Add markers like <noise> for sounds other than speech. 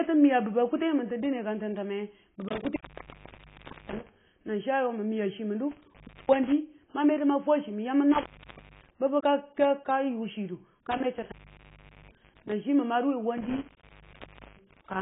beti miya bibu a kuteng mintin dine ka n tin ti me nang chi a yo min miya chimindu wandi mang medu mang fwa chimin yamu nabwen bibu ka <hesitation> ka yu chidu ka nang chi min madu we wandi